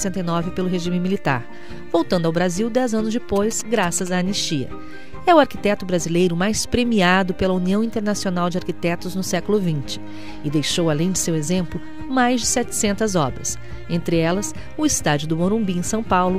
pelo regime militar, voltando ao Brasil dez anos depois, graças à anistia. É o arquiteto brasileiro mais premiado pela União Internacional de Arquitetos no século XX e deixou, além de seu exemplo, mais de 700 obras, entre elas o Estádio do Morumbi, em São Paulo,